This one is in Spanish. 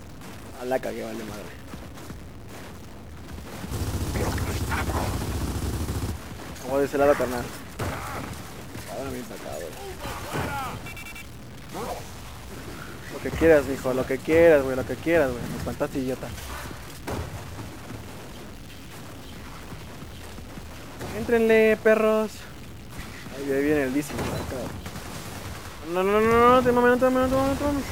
la que vale madre. Vamos de ese lado, carnal. Ahora acá, güey. Lo que quieras, mijo, lo que quieras, güey, lo que quieras, güey. Me espantaste, idiota. Entrenle, perros. Ahí, viene el DC, No, no, no, no, no, te no te no